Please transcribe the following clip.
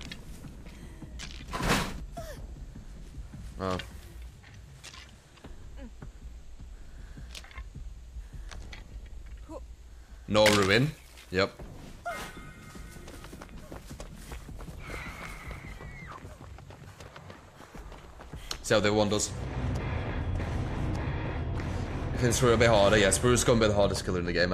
Oh. No ruin. Yep. See how that one does. It's going to be harder, yeah. Spruce going to be the hardest killer in the game,